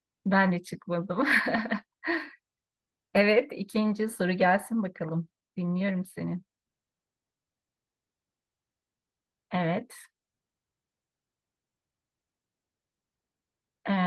Ben de çıkmadım. Evet, ikinci soru gelsin bakalım. Dinliyorum seni. Evet.